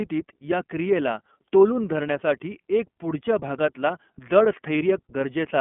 या क्रियेला तोलून धरण्यासाठी एक पुढच्या भागातला जड स्थैर्यक गरजेचा